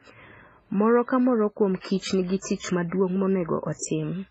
Moro ka moro kuom kich nigi tich maduong' monego otim.